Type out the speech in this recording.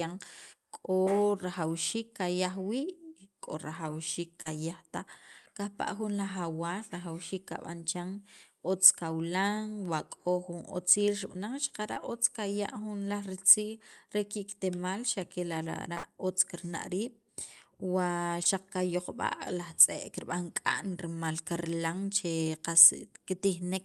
k'o rajawxiik kayaj wii' y k'o rajawxiik kaya'j taq kajpa' jun laj awaal rajawxiik kab'an chan otz kawilan wa k'o jun otziil rib'anan xaqara' otz kaya' jun laj ritziij re ki'kitemaal xa' kela' lara' otz kirna' riib' wa xaq jayoqb'a' laj tz'e' kirb'an k'a'n rimal karilan che qas kitijnek